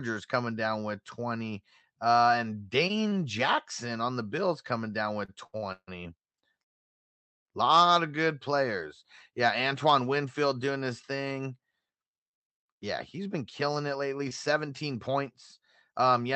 coming down with 20, uh, and Dane Jackson on the Bills coming down with 20. Lot of good players. Yeah, Antoine Winfield doing his thing. Yeah, he's been killing it lately. 17 points um